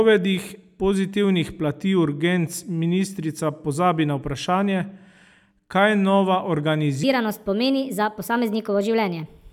napovedih pozitivnih plati urgenc ministrica pozabi na vprašanje, kaj nova organiziranost pomeni za posameznikovo življenje.